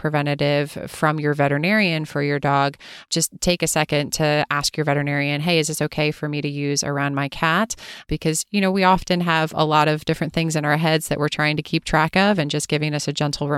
preventative from your veterinarian for your dog, just take a second to ask your veterinarian, hey, is this okay for me to use around my cat? Because, you know, we often have a lot of different things in our heads that we're trying to keep track of, and just giving us a gentle